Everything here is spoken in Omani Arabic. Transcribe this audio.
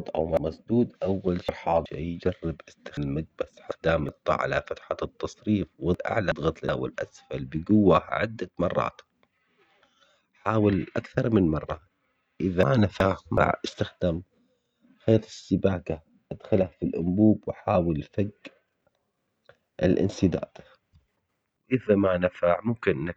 أو مرحاض مسدود أول شي جرب استخدام المكبس حطه على فتحة التصريف واضغط للأعلى أو الأسفل بقوة عدة مرات، حاول أكثر من مرة إذا ما نفع استخدم خيط السباكة أدخله في الأنبوب وحاول فك الانسداد، إذا ما نفع ممكن إنك